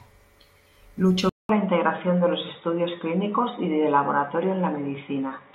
Luchó por la integración de los estudios clínicos y de laboratorio en la medicina.